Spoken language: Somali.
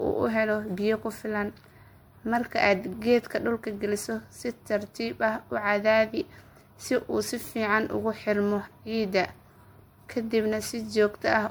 u helo biyo ku filan. Marka aad geedka dhulka geliso, si tartiib ah u cadaadi si uu si fiican ugu xirmo ciidda. Kadibna si joogto ah